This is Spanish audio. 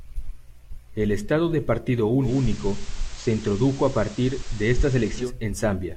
El Estado de partido único se introdujo a partir de estas elecciones en Zambia.